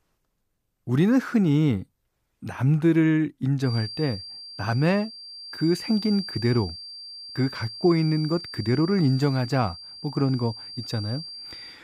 우리는 흔히 남들을 인정할 때 남의 그 생긴 그대로 그 갖고 있는 것 그대로를 인정하자 뭐 그런 거 있잖아요.